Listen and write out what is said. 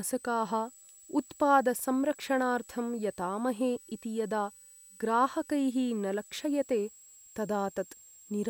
विन्यासकाः उत्पादसंरक्षणार्थं यतामहे इति यदा ग्राहकैः न लक्षयते तदा तत्